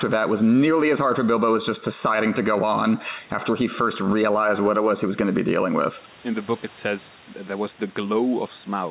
that was nearly as hard for Bilbo as just deciding to go on after he first realized what it was he was going to be dealing with. In the book, it says that there was the glow of Smaug.